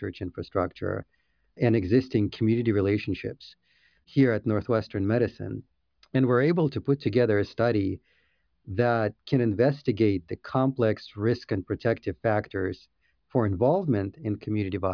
infrastructure and existing community relationships here at Northwestern Medicine. And we're able to put together a study that can investigate the complex risk and protective factors for involvement in community